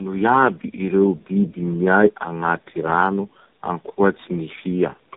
Ino iaby ireo biby miay agnaty rano ankoatsy ny fia?